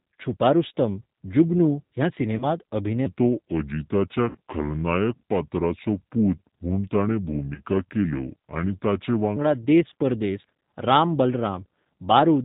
छुपा रुस्तम, जुगनू ह्या सिनेमांत अभिनेतो अजीताच्या खलनायक पात्राचो पूत म्हूण ताणें भुमिका केल्यो आनी ताचे वांगडा देस परदेस, राम बलराम, बारूद